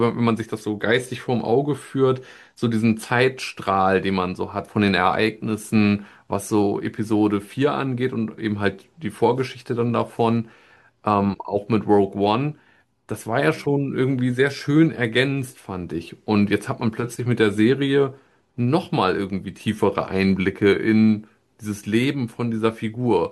wenn, wenn man sich das so geistig vorm Auge führt, so diesen Zeitstrahl, den man so hat von den Ereignissen, was so Episode 4 angeht und eben halt die Vorgeschichte dann davon, ähm, auch mit Rogue One. Das war ja schon irgendwie sehr schön ergänzt, fand ich. Und jetzt hat man plötzlich mit der Serie nochmal irgendwie tiefere Einblicke in dieses Leben von dieser Figur.